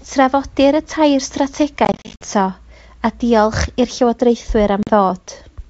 Trafodir y tair strategaeth eto, a diolch i'r llywodraethwyr am ddod